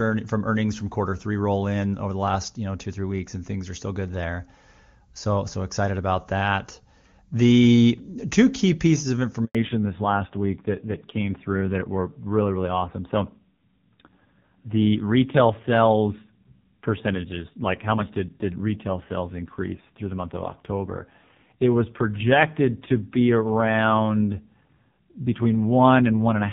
from earnings from quarter three roll in over the last you know two or three weeks, and things are still good there. So so excited about that. The two key pieces of information this last week that that came through that were really really awesome. So the retail sales percentages, like how much did, did retail sales increase through the month of October, it was projected to be around between 1 and